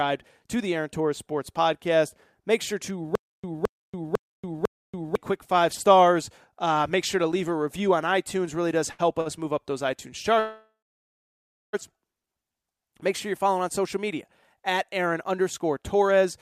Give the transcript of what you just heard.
to the Aaron Torres Sports Podcast. Make sure to rate quick five stars. Uh, make sure to leave a review on iTunes. Really does help us move up those iTunes charts. Make sure you're following on social media at Aaron underscore Torres